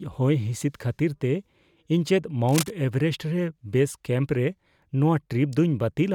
ᱦᱚᱭᱦᱤᱥᱤᱫ ᱠᱷᱟᱹᱛᱤᱨᱛᱮ , ᱤᱧ ᱪᱮᱫ ᱢᱟᱣᱩᱱᱴ ᱮᱵᱷᱟᱨᱮᱥᱴ ᱨᱮ ᱵᱮᱥ ᱠᱮᱹᱢᱯᱨᱮ ᱱᱚᱣᱟ ᱴᱨᱤᱯ ᱫᱩᱧ ᱵᱟᱹᱛᱤᱞᱟ